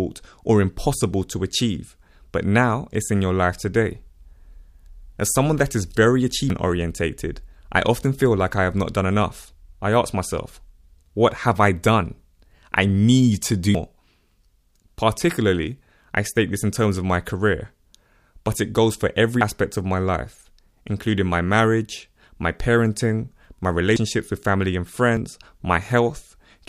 or impossible to achieve, but now it's in your life today? As someone that is very achievement orientated, I often feel like I have not done enough. I ask myself, what have I done? I need to do more. Particularly, I state this in terms of my career, but it goes for every aspect of my life, including my marriage, my parenting, my relationships with family and friends, my health,